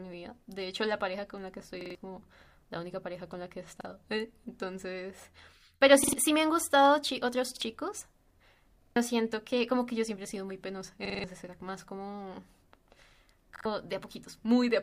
mi vida. De hecho, la pareja con la que estoy es como la única pareja con la que he estado. Entonces, pero sí, sí me han gustado chi- otros chicos. Pero siento que como que yo siempre he sido muy penosa, entonces era más como, como de a poquitos, muy de a